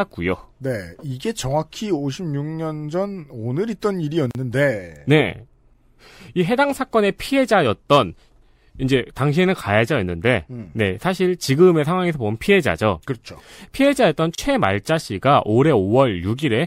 않았고요. 네, 이게 정확히 56년 전 오늘 있던 일이었는데. 네. 이 해당 사건의 피해자였던 이제 당시에는 가해자였는데 음. 네 사실 지금의 상황에서 보면 피해자죠. 그렇죠. 피해자였던 최말자 씨가 올해 5월 6일에